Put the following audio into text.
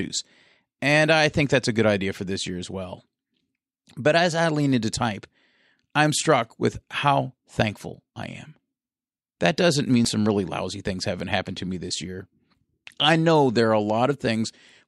produce, and I think that's a good idea for this year as well. But as I lean into type, I'm struck with how thankful I am. That doesn't mean some really lousy things haven't happened to me this year. I know there are a lot of things